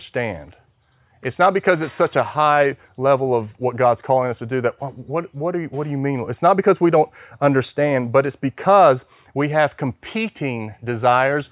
understand. It's not because it's such a high level of what God's calling us to do that, what, what, do, you, what do you mean? It's not because we don't understand, but it's because we have competing desires,